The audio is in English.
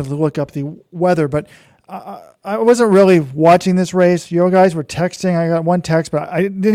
to look up the weather, but. I, I wasn't really watching this race. You guys were texting. I got one text, but I didn't even